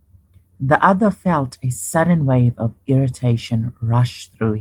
The other felt a sudden wave of irritation rush through